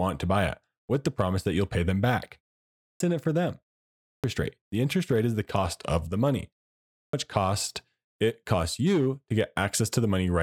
want to buy it with the promise that you'll pay them back. in it for them? interest rate. The interest rate is the cost of the money. much cost it costs you to get access to the money right